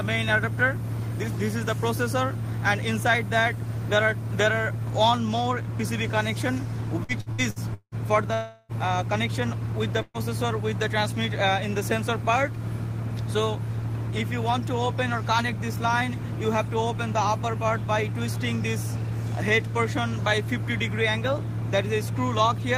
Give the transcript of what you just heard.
main adapter this this is the processor and inside that there are there are one more PCB connection which is for the uh, connection with the processor with the transmit uh, in the sensor part so if you want to open or connect this line you have to open the upper part by twisting this head portion by 50 degree angle that is a screw lock here